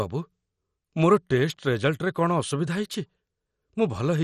ବାବୁ, ମୋର ଟେଷ୍ଟ ରେଜଲ୍ଟରେ କ'ଣ ଅସୁବିଧା ହେଇଚି? ମୁଁ ଭଲ